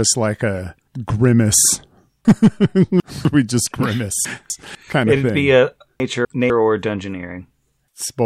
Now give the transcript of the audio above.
just like a grimace? we just grimace kind of It'd thing. be a nature or dungeoneering. It's both